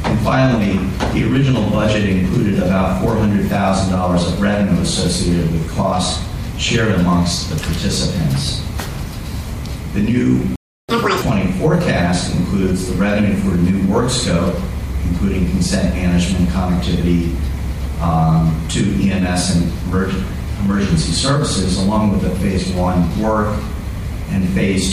And finally, the original budget included about $400,000 of revenue associated with costs shared amongst the participants. The new FY20 forecast includes the revenue for new work scope, including consent management, connectivity um, to EMS and emergency services, along with the phase one work and phase